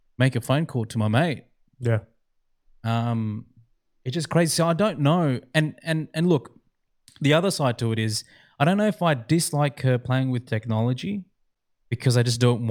make a phone call to my mate. Yeah. Um, it's just crazy. So I don't know. And and and look, the other side to it is I don't know if I dislike her playing with technology because I just don't